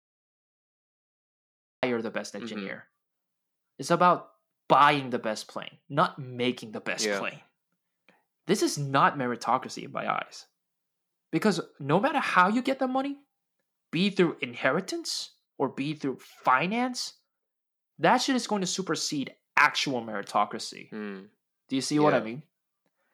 Yeah. hire the best mm-hmm. engineer. Mm-hmm. It's about buying the best plane, not making the best yeah. plane. This is not meritocracy in my eyes. Because no matter how you get the money, be through inheritance or be through finance, that shit is going to supersede actual meritocracy. Mm. Do you see yeah. what I mean?